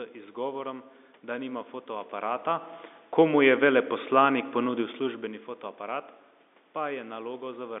z izgovorom, da nima fotoaparata, ko mu je veleposlanik ponudil službeni fotoaparat, pa je nalogo